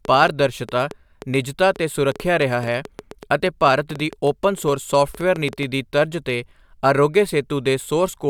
ਪਾਰਦਰਸ਼ਤਾ, ਨਿਜਤਾ ਤੇ ਸੁਰੱਖਿਆ ਰਿਹਾ ਹੈ ਅਤੇ ਭਾਰਤ ਦੀ ਓਪਨ ਸੋਰਸ ਸੌਫਟਵੇਅਰ ਨੀਤੀ ਦੀ ਤਰਜ ਤੇ ਆਰੋਗਯ ਸੇਤੂ ਦੇ ਸੋਰਸ